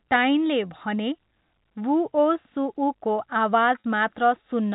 टाइनले भने व्हुओसुऊको आवाज मात्र सुन्न